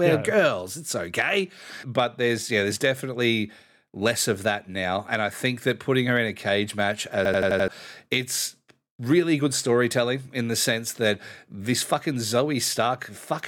We're yeah. girls. It's okay. But there's, yeah, there's definitely less of that now. And I think that putting her in a cage match as it's really good storytelling in the sense that this fucking Zoey Stark fucking